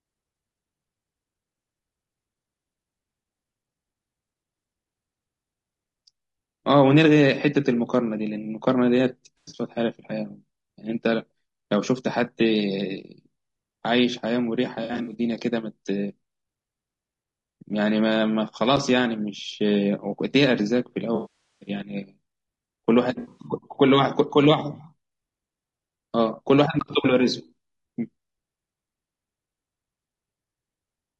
اه ونلغي حتة المقارنة دي لأن المقارنة ديت أسود حاجة في الحياة يعني أنت لو شفت حد عايش حياة مريحة يعني والدنيا كده مت يعني ما, ما خلاص يعني مش دي أرزاق في الأول يعني كل واحد كل واحد كل واحد اه كل واحد مكتوب له رزقه